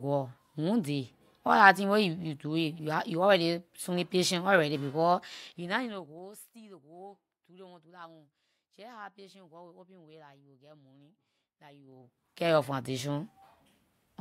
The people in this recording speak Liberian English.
god one day, all dah thing wat you doing, you already something patience already, because you nah need to go steal to go do this one do that one, jeh have patience god will open way dah you will geh money, dah you will carry yor foundation